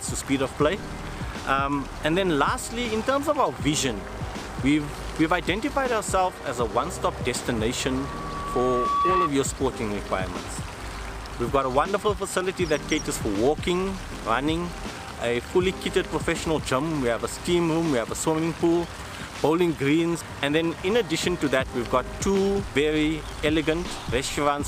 to speed of play. Um, and then lastly, in terms of our vision, we've We've identified ourselves as a one-stop destination for all of your sporting requirements. We've got a wonderful facility that caters for walking, running, a fully kitted professional gym, we have a steam room, we have a swimming pool, bowling greens, and then in addition to that, we've got two very elegant restaurants